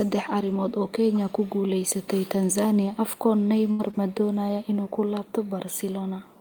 Saddex arrimood oo Kenya ku guuleysatay Tanzania AFCON, Neymar ma doonayaa inuu ku laabto Barcelona?